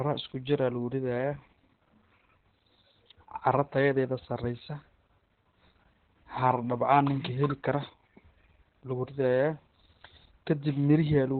iskujir eh aa luguridayaa , cara tayadeda sareysah, xar dabcaan ninki heli karah aa luguridaya, kadib mirihi aa